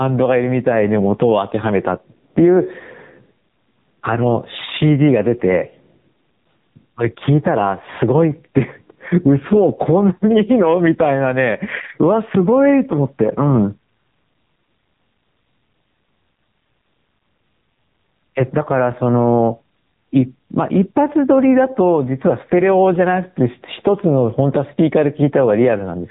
ンドがいるみたいに音を当てはめたっていう、あの、CD が出て、あれ聞いたら、すごいって 嘘、こんなにいいのみたいなね。うわ、すごいと思って。うん。え、だから、その、い、まあ、一発撮りだと、実はステレオじゃなくて、ひ一つの本当はスピーカーで聞いた方がリアルなんです